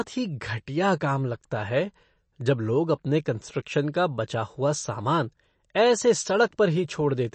ही घटिया काम लगता है जब लोग अपने कंस्ट्रक्शन का बचा हुआ सामान ऐसे सड़क पर ही छोड़ देते